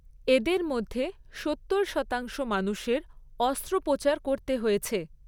এদের মধ্যে সত্তর শতাংশ মানুষের অস্ত্রোপচার করতে হয়েছে।